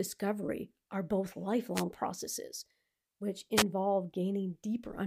self-discovery are both lifelong processes which involve gaining deeper